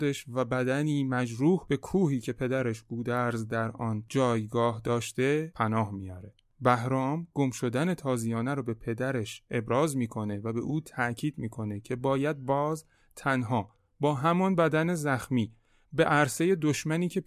خودش و بدنی مجروح به کوهی که پدرش گودرز در آن جایگاه داشته پناه میاره. بهرام گم شدن تازیانه رو به پدرش ابراز میکنه و به او تاکید میکنه که باید باز تنها با همان بدن زخمی به عرصه دشمنی که